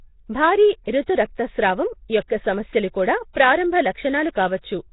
భారీ ఋతు రక్తస్రావం యొక్క సమస్యలు కూడా ప్రారంభ లక్షణాలు కావచ్చు.